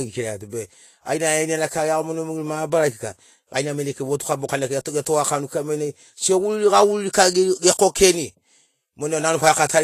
gikiragiato be ainai aina kika geiagomani mabarari kika gaina mainai kika votuka bokanai getoga getogakauni kika mainai seguriri gaguriri kika gili gekokeni monai ro nanu faraka tari